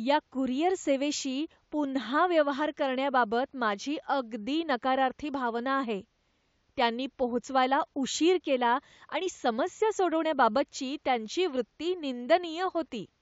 या कुरिअर सेवेशी पुन्हा व्यवहार करण्याबाबत माझी अगदी नकारार्थी भावना आहे. त्यांनी पोहोचवायला उशीर केला आणि समस्या सोडवण्याबाबतची त्यांची वृत्ती निंदनीय होती.